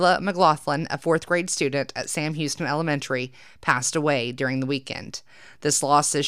McLaughlin, a fourth grade student at Sam Houston Elementary, passed away during the weekend. This loss is